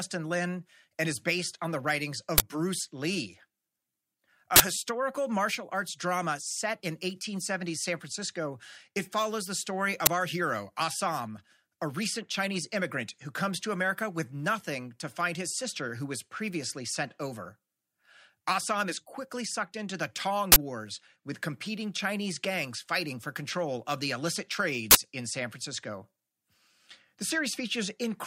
Justin Lin, and is based on the writings of Bruce Lee. A historical martial arts drama set in 1870s San Francisco, it follows the story of our hero, Assam, a recent Chinese immigrant who comes to America with nothing to find his sister who was previously sent over. Assam is quickly sucked into the Tong Wars, with competing Chinese gangs fighting for control of the illicit trades in San Francisco. The series features